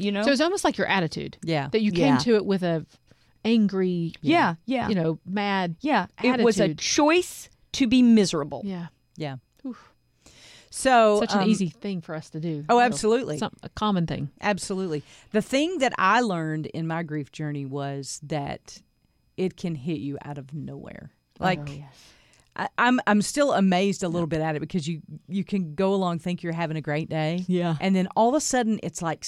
you know? So it's almost like your attitude. Yeah. That you came yeah. to it with a angry, yeah, know, yeah, you know, mad. Yeah. Attitude. It was a choice to be miserable. Yeah. Yeah. So such an um, easy thing for us to do. Oh, absolutely, some, a common thing. Absolutely. The thing that I learned in my grief journey was that it can hit you out of nowhere. Like oh, yes. I, I'm I'm still amazed a little bit at it because you you can go along think you're having a great day, Yeah. and then all of a sudden it's like